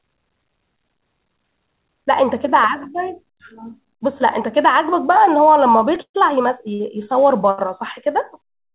لا انت كده عاجبك بص لا انت كده عاجبك بقى ان هو لما بيطلع يمس... ي- يصور بره صح كده